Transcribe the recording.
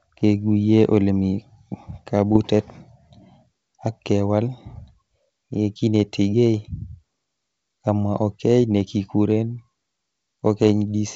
keguye olemi kabutet ak kewal yekinetigei," kamwa Oketch nekikuren kokeny DC.